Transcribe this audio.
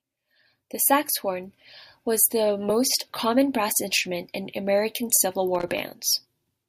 The saxhorn was the most common brass instrument in American Civil War bands.